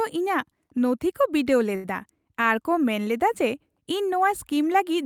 ᱤᱧᱟᱹᱜ ᱱᱚᱛᱷᱤ ᱠᱚ ᱵᱤᱰᱟᱹᱣ ᱞᱮᱫᱟ ᱟᱨ ᱠᱚ ᱢᱮᱱ ᱞᱮᱫᱟ ᱡᱮ ᱤᱧ ᱱᱚᱶᱟ ᱥᱠᱤᱢ ᱞᱟᱹᱜᱤᱫ